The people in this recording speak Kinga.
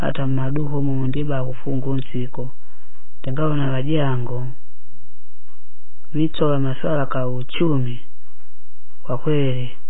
ata mmaduka umumo ndiba kufunga unsiko, ndingavona avajango. Visova amaswala kauchumi, kwkweli,